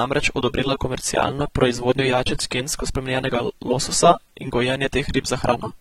namreč odobrila komercialno proizvodnjo jajčec gensko spremenjenega lososa in gojenje teh rib za hrano.